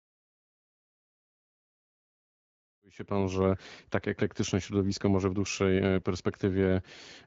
światopoglądowo e, mają e, ci ludzie? Nie boi się pan, że tak eklektyczne środowisko może w dłuższej perspektywie